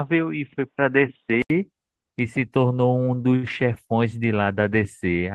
e foi pra DC e se tornou um dos chefões de lá da DC.